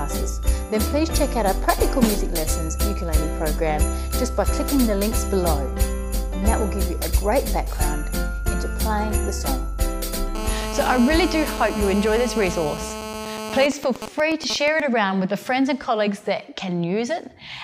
classes, then please check out our practical music lessons ukulele program just by clicking the links below, and that will give you a great background into playing the song. So I really do hope you enjoy this resource. Please feel free to share it around with the friends and colleagues that can use it,